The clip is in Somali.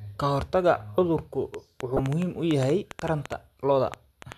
Kahortagga cudurku wuxuu muhiim u yahay taranta lo'da.